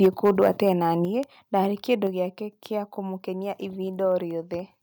kuthii kũndũ atena niĩ-ndarĩ kĩndũ gĩake kĩa kũmũkenia ĩbida oriothe.